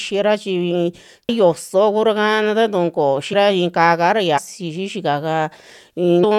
xixira chi yoso kuraka taatu koxixira i'i ka'á kara xiasi xixi ka'á ka i'in tuu